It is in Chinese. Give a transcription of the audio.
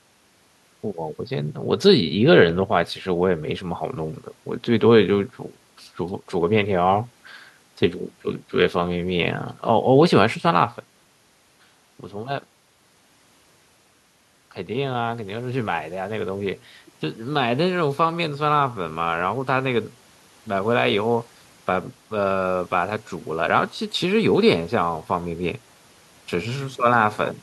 我我现在我自己一个人的话，其实我也没什么好弄的，我最多也就煮煮煮个面条，再煮煮煮点方便面啊。哦哦，我喜欢吃酸辣粉，我从来肯定啊，肯定是去买的呀，那个东西就买的那种方便的酸辣粉嘛，然后他那个买回来以后把呃把它煮了，然后其其实有点像方便面，只是是酸辣粉